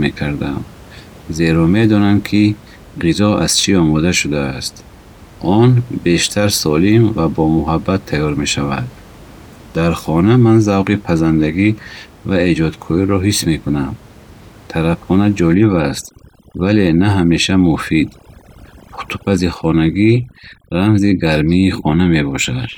мекардам, зеро медонам, ки ғизо аз чӣ омода шудааст. Он бештар солим ва бо муҳаббат тайёр мешавад. Дар хона ман завқи пазандагӣ ва эҷодкориро ҳис мекунам. Тарабхона ҷолиб аст, вале на ҳамеша муфид. Пухтупази хонагӣ рамзи гармии хона мебошад.